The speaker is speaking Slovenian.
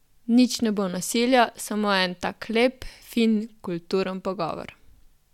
Nič ne bo nasilja, samo en tak lep, fin, kulturen pogovor.